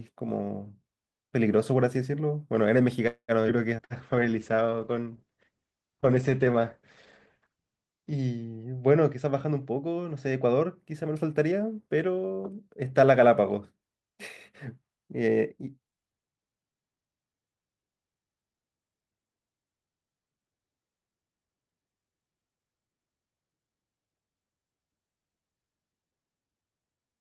como peligroso, por así decirlo. Bueno, eres mexicano, creo que ya estás familiarizado con, con ese tema. Y bueno, quizás bajando un poco, no sé, Ecuador, quizás me lo saltaría, pero está la Galápagos. Eh, y